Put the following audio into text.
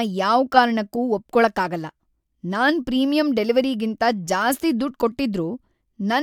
ಯಾವ್ ಕಾರಣಕ್ಕೂ ಒಪ್ಕೊಳಕ್ಕಾಗಲ್ಲ! ನಾನ್ ಪ್ರೀಮಿಯಂ ಡೆಲಿವರಿಗೇಂತ ಜಾಸ್ತಿ ದುಡ್ಡ್‌ ಕೊಟ್ಟಿದ್ರೂ ನನ್